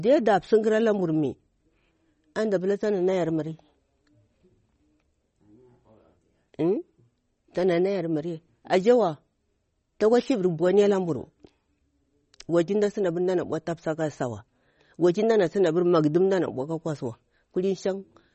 Diya da simƙara lamburu mi antu da pula tana namburu mri tana nayani mri ashe wa takwa thivir boni alam buru, wachi da sin cewa mda ana ɗau tapasa ka simwa, wachi mda ana sin ɓau makdum ka mda simha shan